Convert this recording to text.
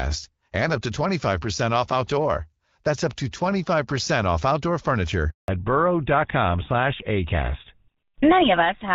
and up to 25% off outdoor. That's up to 25% off outdoor furniture at burrow.com/acast. Many of us have